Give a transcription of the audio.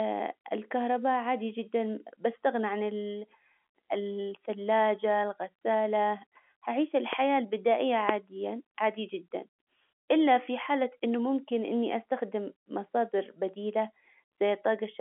الكهربا عادي جدا بستغنى عن الثلاجة الغسالة حعيش الحياة البدائية عاديا عادي جدا الا في حالة انه ممكن اني استخدم مصادر بديلة زي الطاجة